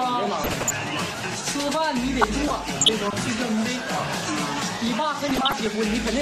吧？吃饭你得做，别说，去挣你得。你爸和你妈结婚，你肯定